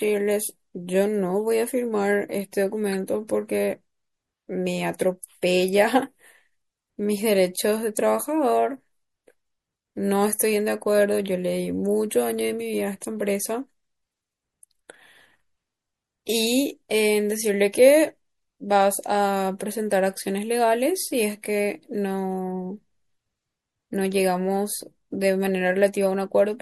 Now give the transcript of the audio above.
decirles, yo no voy a firmar este documento porque me atropella mis derechos de trabajador, no estoy en de acuerdo, yo le di muchos años de mi vida a esta empresa. Y en decirle que vas a presentar acciones legales si es que no, no llegamos de manera relativa a un acuerdo